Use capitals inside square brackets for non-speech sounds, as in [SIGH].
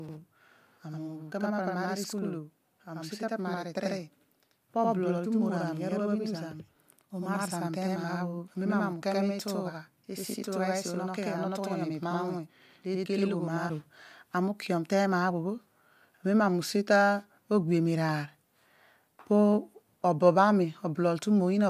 bho ami uke ma primar sukul obho oniin anami olo ema bho ami ilaanya aburuhir na buru marani [UNINTELLIGIBLE] ami ugi ta primary three po oblol tumor ami aru bhin zami aghi ta badi tesi obho noringha mibam awuny ki oghi ka loglomaar obho ami unai om te ema bho bho ami usi ta ogbebhien iraar po obolo